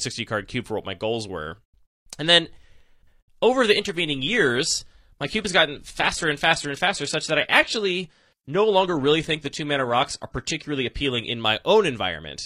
card cube for what my goals were. And then over the intervening years, my cube has gotten faster and faster and faster, such that I actually no longer really think the two mana rocks are particularly appealing in my own environment